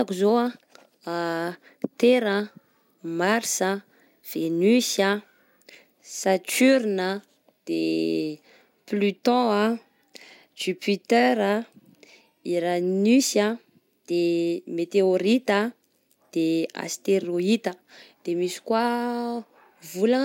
zao: terra, marsa, venus a, saturne a, de pluton a, juputera, uranus a, de meteorita, de asteroida, de misy koa volagna,